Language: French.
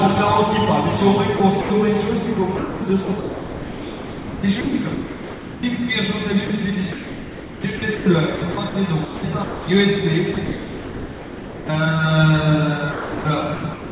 garantit pas. Mais si on veut commencer, on une chose, qui est moins, c'est 250. C'est 250. C'est joli quand même. Clip cuir c'est sud, GPS couleur, Partino, L USB. alors,